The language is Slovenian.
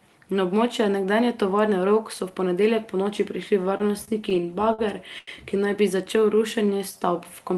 Na območje nekdanje tovarne Rog so v ponedeljek ponoči prišli varnostniki in bager, ki naj bi začel rušenje stavb v